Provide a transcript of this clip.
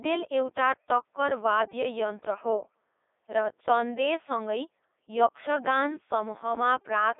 एउटा टक्कर वाद्ययन्त्र हो र, चन्देसँगै, यक्षगान समूहमा